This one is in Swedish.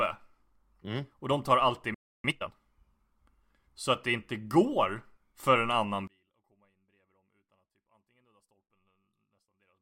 Mm. Och de tar alltid mitten. Så att det inte går för en annan bil att komma in bredvid dem utan att typ antingen nudda stolpen eller nästan deras